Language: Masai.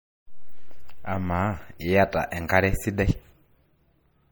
amaa iyata enkare sidai?